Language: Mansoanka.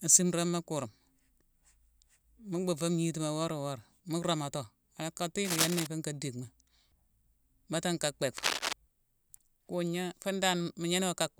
asimramo kurma, mu beufo ngnima woro-woro, mu romato, atcottu yicki yiné fé nka dickma. Baté nka bhecfo. Kugna, fundan, mu gnéno ka